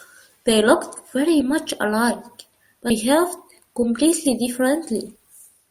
They looked very much alike but behaved completely differently.